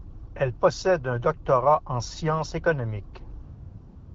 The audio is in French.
Elle possède un doctorat en sciences économiques.